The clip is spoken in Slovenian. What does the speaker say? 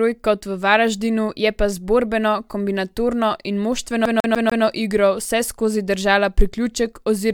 trojk kot v Varaždinu, je pa z borbeno, kombinatorno in moštveno igro vseskozi držala priključek